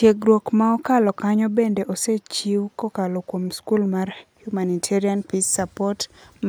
Tiegruok maokalo kanyo bende osechiew kokalo kuom skul mar Humanitarian Peace Support